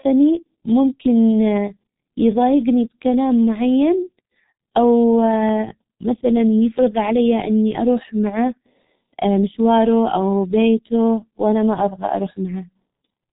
شافني ممكن يضايقني بكلام معين او مثلا يفرض علي اني اروح معاه مشواره او بيته وانا ما ابغى اروح معاه.